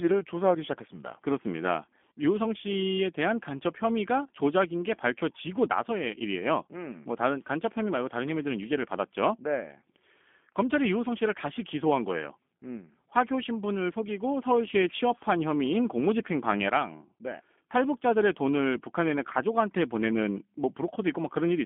조사하기 시작했습니다. 그렇습니다. 유성 씨에 대한 간첩 혐의가 조작인 게 밝혀지고 나서의 일이에요. 음. 뭐 다른 간첩 혐의 말고 다른 혐의들은 유죄를 받았죠. 네. 검찰이 유호성 씨를 다시 기소한 거예요. 음. 화교 신분을 속이고 서울시에 취업한 혐의인 공무집행 방해랑 네. 탈북자들의 돈을 북한에 있는 가족한테 보내는 뭐 브로커도 있고 막 그런 일이